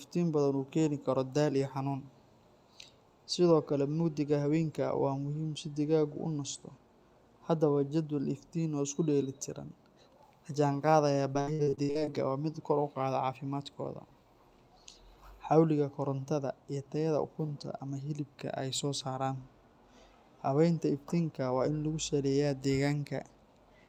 iftiin badan uu keeni karo daal iyo xanuun. Sidoo kale, mugdiga habeenkii waa muhiim si digaaggu u nasto. Haddaba, jadwal iftiin oo isku dheelitiran, la jaanqaadaya baahida digaagga, waa mid kor u qaada caafimaadkooda, xawliga koritaankooda, iyo tayada ukunta ama hilibka ay soo saaraan. Habaynta iftiinka waa in lagu saleeyaa deegaanka,